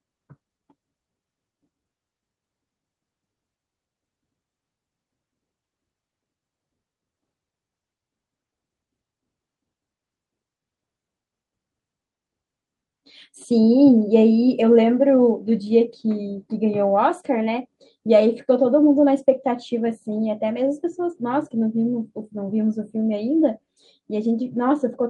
Sim, e aí eu lembro do dia que, que ganhou o Oscar, né? E aí ficou todo mundo na expectativa, assim, até mesmo as pessoas, nós que não vimos, não vimos o filme ainda, e a gente, nossa, ficou